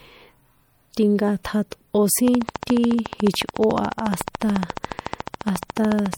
tinkátjatꞌo̱ sin ti jichꞌo a hasta, hasta